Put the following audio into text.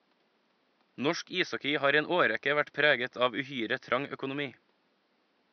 Norsk ishockey har i en årrekke vært preget av uhyre trang økonomi.